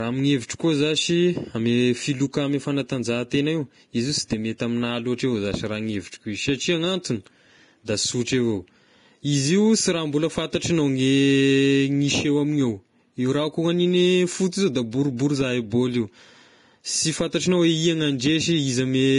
amin'ny hevitro koa zashy ame filoka ame fanatanjahategna io, izy io sy da mety amigna loatra avao zashy raha ny hevitro koa izy satria gn'antony da sotra avao, izy io sy raha mbola fantatry agnao gne hiseo amin'io, io raha koa hagnin'ny foty io zao da boribory zahay bôly io, sy fantatragnao hoe ia ny handresy iza ame